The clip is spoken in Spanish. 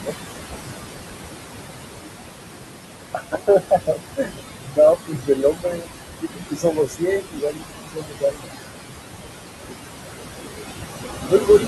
No, pues el hombre, yo creo que somos 100 igual y si hacemos algo. ¡Tú el